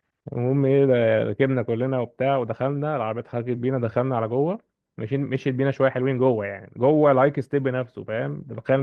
المهم ايه ده- ركبنا كلنا وبتاع ودخلنا العربية اتحركت بينا دخلنا على جوه مشيت مشيت بينا شوية حلوين جوه يعني جوه الهايك ستيب نفسه فاهم ده تخيل